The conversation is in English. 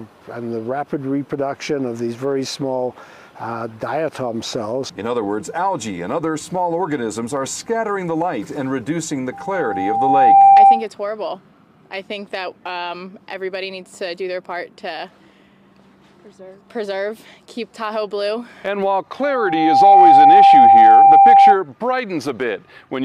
and the rapid reproduction of these very small uh, diatom cells. In other words, algae and other small organisms are scattering the light and reducing the clarity of the lake. I think it's horrible. I think that um, everybody needs to do their part to Preserve. Preserve. Keep Tahoe blue. And while clarity is always an issue here, the picture brightens a bit when